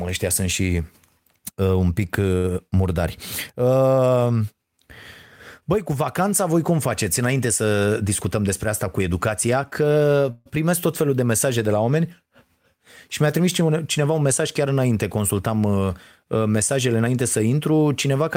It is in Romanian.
ăștia sunt și un pic murdari. Băi, cu vacanța voi cum faceți? Înainte să discutăm despre asta cu educația, că primesc tot felul de mesaje de la oameni și mi-a trimis cineva un mesaj chiar înainte, consultam uh, uh, mesajele înainte să intru, cineva care